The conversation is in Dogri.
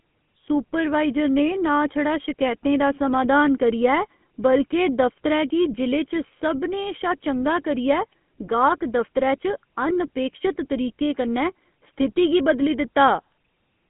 सुपरवाइजर ने ना छड़ा शकैतें दा समाधान करियै बल्के दफतरै गी जिले च सभनें शा चंगा करियै गाह्क दफतरै च अनअपेक्षत तरीके कन्नै स्थिति गी बदली दित्ता।